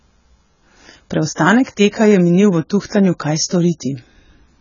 Preostanek teka je minil v tuhtanju kaj storiti?